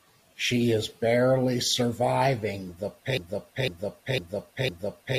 She is barely surviving the paycheck